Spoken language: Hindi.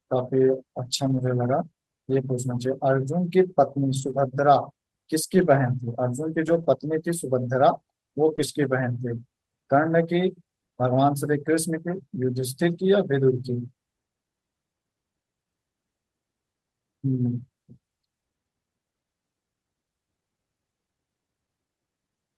काफी अच्छा मुझे लगा ये पूछना चाहिए अर्जुन की पत्नी सुभद्रा किसकी बहन थी अर्जुन की जो पत्नी थी सुभद्रा वो किसकी बहन थी कर्ण की भगवान श्री कृष्ण की युधिष्ठिर की या विदुर की हम्म,